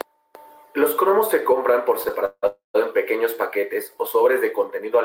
Los cromos se compran por separado en pequeños paquetes o sobres de contenido